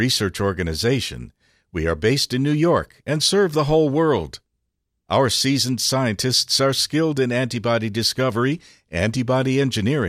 research organization, we are based in New York and serve the whole world. Our seasoned scientists are skilled in antibody discovery, antibody engineering,